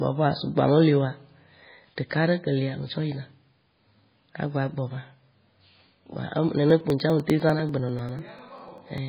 voa sugbɔa me li oa, ɖeka ɖe ke lia, metsɔ yina agba gbɔ va. Koa nene kpo ŋtsã metem zãna agbenɔnɔa ye ma,